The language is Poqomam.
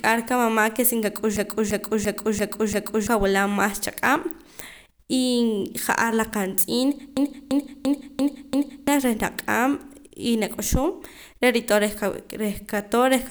kik'ar qamama' ke si qak'ux qawilam mas chaq'ab' y ja'ar la q'an tz'iin vitaminas reh nak'am y nak'uxum reh ritoo' re' qa reh ritoo' reh